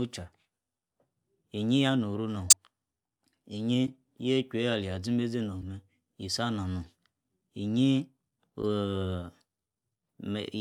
ucha, inyi yah noru norh. inyi. yei chwueiyi alia zimeizi norh meh. isa nah- norhn. inyi oorh.